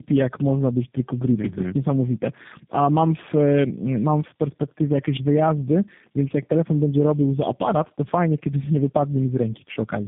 jak można być tylko grippy. Mm -hmm. To jest mhm. niesamowite. A mam w, e, mam w perspektywie jakieś wyjazdy, więc jak telefon będzie robił za aparat, to fajnie, kiedy nie wypadnie mi z ręki przy okazji,